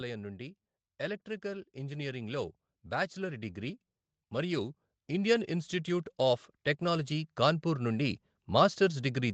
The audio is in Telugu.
నుండి ఎలక్ట్రికల్ ఇంజనీరింగ్లో బ్యాచిలర్ డిగ్రీ మరియు Indian institute of technology Kanpur నుండి మాస్టర్స్ డిగ్రీతో